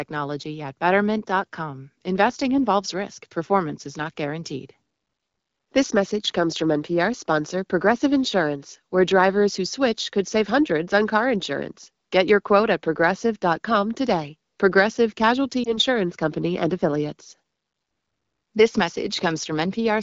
technology at betterment.com. Investing involves risk, performance is not guaranteed. This message comes from NPR sponsor Progressive Insurance, where drivers who switch could save hundreds on car insurance. Get your quote at progressive.com today. Progressive Casualty Insurance Company and Affiliates. This message comes from NPR